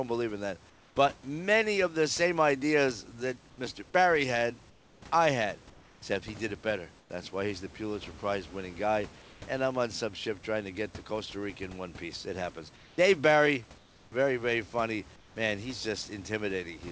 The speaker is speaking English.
believe in that, but many of the same ideas that Mr. Barry had, I had, except he did it better. That's why he's the Pulitzer Prize winning guy, and I'm on some ship trying to get to Costa Rica in one piece. It happens. Dave Barry. Very, very funny. Man, he's just intimidating. He's